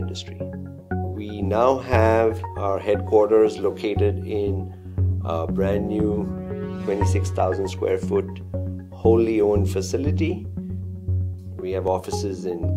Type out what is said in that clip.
industry. We now have our headquarters located in a brand new 26,000 square foot wholly owned facility. We have offices in